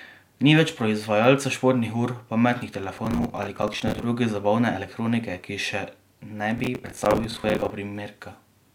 Ni več proizvajalca športnih ur, pametnih telefonov ali kakšne druge zabavne elektronike, ki še ne bi predstavil svojega primerka.